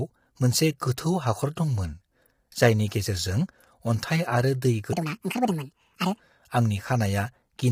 मोनसे गोथौ हाखर दंमोन, जायनि गेजेरजों अन्थाइ आरो दै गोदौना ओंखारबोदोंमोन आरो आंनि खानाइया